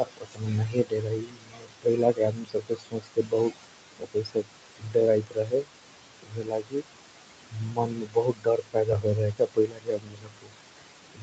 । ओटना नहिया डेराइया मगर पहिला के आदमी सब सोच के ओकनी सब बहुत डेराइट रहे ऊहएलगी मन मे बहुत दर पैदा होयल रहे पहिला के अदमि से के । ऊहएलगी